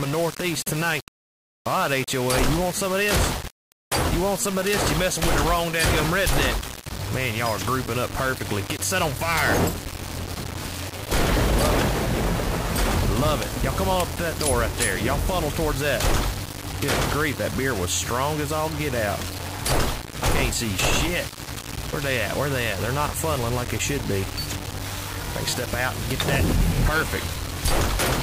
the northeast tonight. All right, HOA, you want some of this? You want some of this? You're messing with the wrong damn redneck. Man, y'all are grouping up perfectly. Get set on fire. Love it. Y'all come on up to that door right there. Y'all funnel towards that. Good grief, that beer was strong as all get out. I can't see shit. Where they at? Where they at? They're not funneling like they should be. They step out and get that. Perfect.